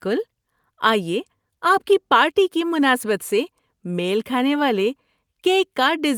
آئیے آپ کی پارٹی کی مناسبت سے میل کھانے والے کیک کا